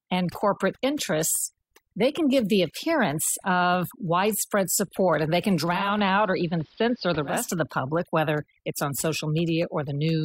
and corporate interests, they can give the appearance of widespread support and they can drown out or even censor the rest of the public, whether it's on social media or the news